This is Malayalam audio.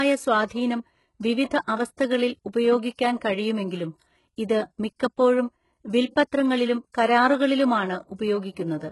സ്വാധീനം വിവിധ അവസ്ഥകളിൽ ഉപയോഗിക്കാൻ കഴിയുമെങ്കിലും ഇത് മിക്കപ്പോഴും വിൽപ്പത്രങ്ങളിലും കരാറുകളിലുമാണ് ഉപയോഗിക്കുന്നത്.